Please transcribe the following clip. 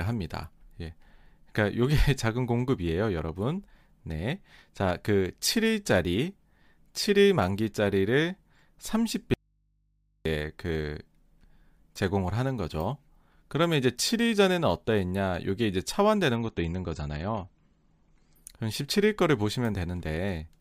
합니다. 예. 그러니까 요게 작은 공급이에요, 여러분. 네. 자, 그 7일짜리 7일 만기짜리를 30빌리언을 이제 그 제공을 하는 거죠. 그러면 이제 7일 전에는 어떠했냐? 요게 이제 차환되는 것도 있는 거잖아요. 그럼 17일 거를 보시면 되는데